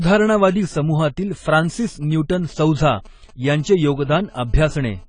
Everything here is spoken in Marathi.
सुधारणावादी समुहातील फ्रान्सीन न्यूटन सौझा यांचे योगदान अभ्यासणे.